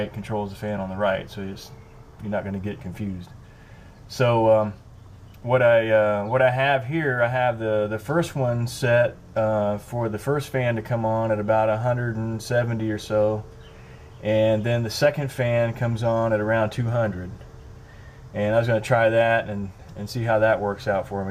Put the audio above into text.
controls the fan on the right, so you're not going to get confused. So um, what I uh, what I have here, I have the the first one set uh, for the first fan to come on at about 170 or so, and then the second fan comes on at around 200. And I was going to try that and and see how that works out for